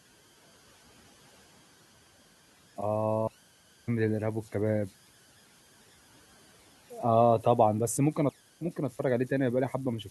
اه جامد الارهاب والكباب اه طبعا بس ممكن ممكن اتفرج عليه تاني بقالي حبه ما